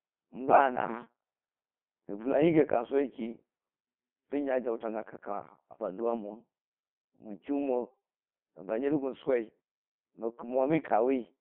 n'bə nə fʊla yigi ə kəsʊwəi ki bən nyə jəʊtang ə kək kə bəndʊwə mu wʊn, man chʊʊmo bənyirəgʊ sʊwəi nən mwəmi kə wi,